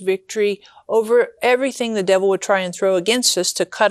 victory over everything the devil would try and throw against us to cut our